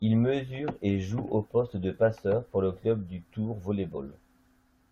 Il mesure et joue au poste de Passeur pour le club du Tours Volley-Ball.